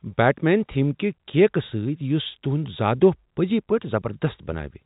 Bat main theme کہ cake سۭتۍ یس تہنٛد زاہ دوہ پٔزۍ پٲٹھۍ زبردست بناوِہ۔